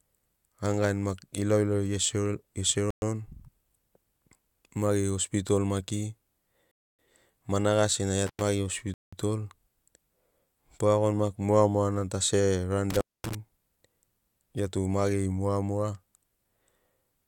ganigani maki ilauilauri ge seroni. Mageri ospitol maki managa sena gia ma geri ospitol bo iagoni maki muramura na tu asi e ran gia tu ma geri muramura.